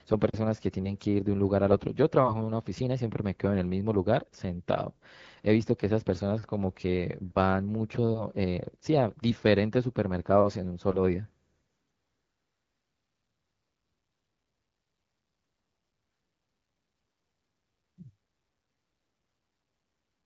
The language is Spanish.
son personas que tienen que ir de un lugar al otro. Yo trabajo en una oficina y siempre me quedo en el mismo lugar sentado. He visto que esas personas como que van mucho, eh, sí, a diferentes supermercados en un solo día.